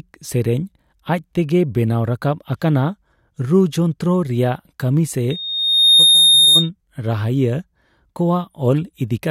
ᱥᱮᱨᱮᱧ ᱟᱡᱽ ᱛᱮᱜᱮ ᱵᱮᱱᱟᱣ ᱨᱟᱠᱟᱵ ᱟᱠᱟᱱᱟ ᱨᱩᱼᱡᱚᱱᱛᱨᱚ ᱨᱮᱭᱟᱜ ᱠᱟᱹᱢᱤ ᱥᱮ ᱚᱥᱟᱫᱷᱟᱨᱚᱱ ᱨᱟᱦᱟᱭᱤᱭᱟᱹ ᱠᱚᱣᱟᱜ ᱚᱞ ᱤᱫᱤᱠᱟᱛᱮ